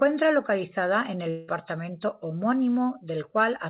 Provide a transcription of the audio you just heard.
encuentra localizada en el departamento homónimo, del cual